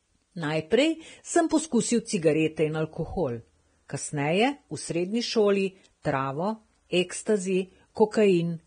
Najprej sem poskusil cigarete in alkohol, kasneje, v srednji šoli, travo, ekstazi, kokain,